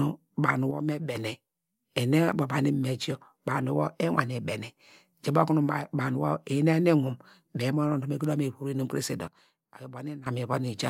nu baw nu wor me bene, inum nu abo mu ivom eji, baw nu e- wane bene, ija bokunu baw nu wor eyin enu ivum, baw emon wor dor baw me gunu okunu me vur` wor inum krese dor oyo ubu nu inam yor evanu ejan